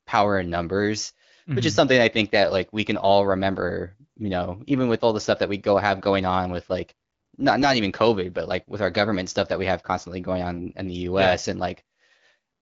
power in numbers, mm-hmm. which is mm-hmm. something I think that like we can all remember. You know, even with all the stuff that we go have going on with like not not even COVID, but like with our government stuff that we have constantly going on in the U.S. Yeah. and like